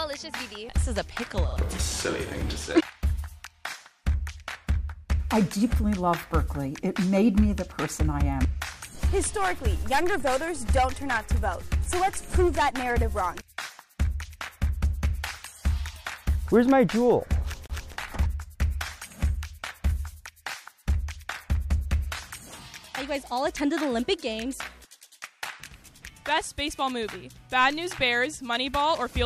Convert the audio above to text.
Bulbalicious BD. This is a pickle. Silly thing to say. I deeply love Berkeley. It made me the person I am. Historically, younger voters don't turn out to vote. So let's prove that narrative wrong. Where's my jewel? You guys all attended the Olympic Games. Best baseball movie Bad News Bears, Moneyball, or Field